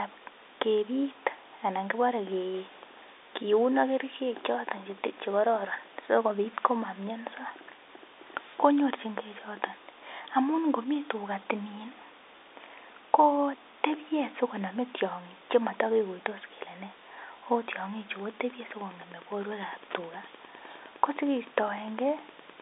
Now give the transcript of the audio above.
ap kepit anan ki pare keiun ak kerichek chotok che kararan si kopit koma mianso konyorchingei chiton amun ngomi tuga timin i ko tepie si koname tiang'ik che mata kikuitos kole nee ako tiang'ichu kotepie asiko ng'eme porwekap tuga. Ko si keistaen gei